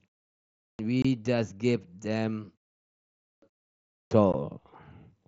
we just gave them quote